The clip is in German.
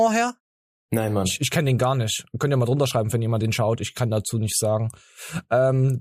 her? Nein, Mann. Ich, ich kenne den gar nicht. Könnt ihr mal drunter schreiben, wenn jemand den schaut. Ich kann dazu nichts sagen. Ähm,